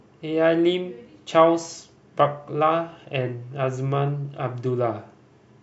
A L Lim Charles Paglar and Azman Abdullah